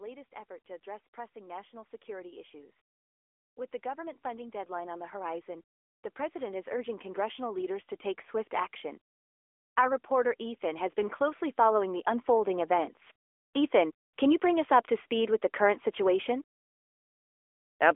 latest effort to address pressing national security issues. With the government funding deadline on the horizon, the president is urging congressional leaders to take swift action. Our reporter Ethan has been closely following the unfolding events. Ethan, can you bring us up to speed with the current situation?